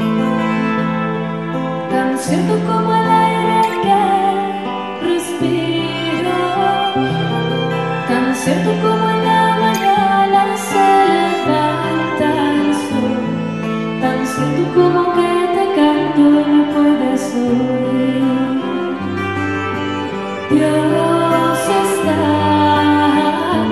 tan cierto como el aire que respiro, tan cierto como en la mañana se levanta el sol, tan cierto como que te canto no puedes oír. Dios